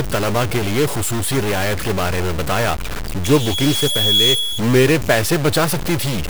طلبہ کے لیے خصوصی رعایت کے بارے میں بتایا جو بکنگ سے پہلے میرے پیسے بچا سکتی تھی۔